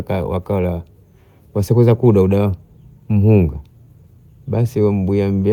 waka wakala wasiokuda kuda mpung'a basi mbuya mbyenga